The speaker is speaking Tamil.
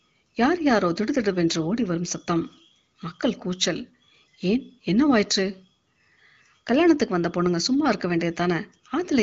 யார் யாரோ திடுதிடுவென்று ஓடி வரும் சத்தம் மக்கள் கூச்சல் ஏன் என்னவாயிற்று கல்யாணத்துக்கு வந்த பொண்ணுங்க சும்மா இருக்க வேண்டியது தானே ஆற்றுலையே